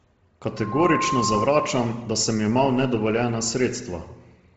Kategorično zavračam, da sem jemal nedovoljena sredstva.